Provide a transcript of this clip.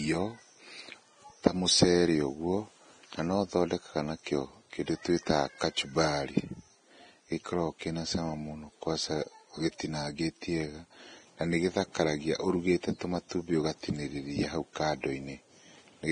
irio ta mũcere ũguo, na nothondekaga nakĩo kĩndũ twĩtaga kachumbari. Gĩkoragwo kĩna cama mũno kwaca gĩtinangĩtie wega. Na nĩgĩthakaragia ũrugĩte tũmatumbĩ ũgatinĩrĩria hau kando-inĩ,